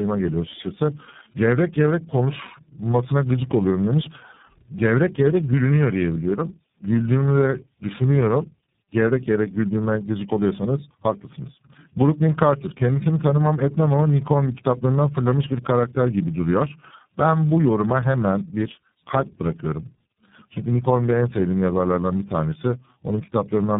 geliyor açıkçası. Gevrek gevrek konuşmasına gıcık oluyorum demiş. Gevrek gevrek gülünüyor diye biliyorum. Güldüğümü de düşünüyorum. Gevrek gevrek güldüğüme gıcık oluyorsanız haklısınız. Brooklyn Carter kendisini tanımam etmem ama Nick Hornby kitaplarından fırlamış bir karakter gibi duruyor. Ben bu yoruma hemen bir kalp bırakıyorum. Çünkü Nick Hornby en sevdiğim yazarlardan bir tanesi. Onun kitaplarından